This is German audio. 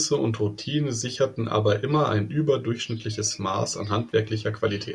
und Routine sicherten aber immer ein überdurchschnittliches Maß an handwerklicher Qualität.